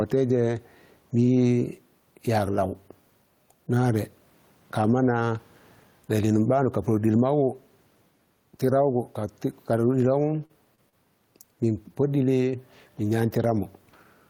taịzẹ mị yak laụ na warẹ ka mana lalịịnụm ɓaanụ, ka pọdụk ɗil maụwụ tịraụgụ kaɗị tịrgọm mịn pọd ɗịlị mịn yaan tịramụ